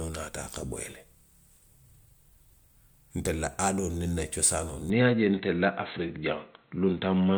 naata a ka boyi le. Ntelu la aadoolu niŋ nna cosaanoolu, niŋ i ye a je ntelu la afiriki jaŋ. luuntaŋ maŋ